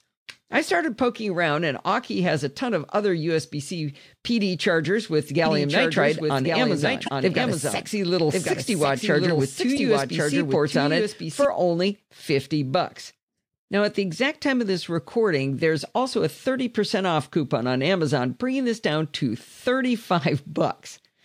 I started poking around, and Aukey has a ton of other USB C PD chargers with gallium nitride on Amazon. They've got a sexy little 60 watt charger with two USB C ports on it for only 50 bucks. Now, at the exact time of this recording, there's also a 30% off coupon on Amazon, bringing this down to 35 bucks.